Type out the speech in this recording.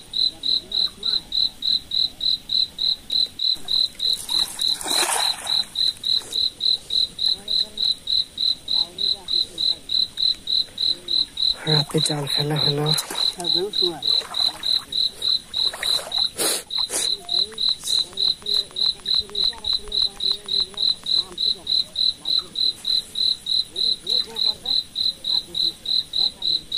রাতে জাল ফেলা হলো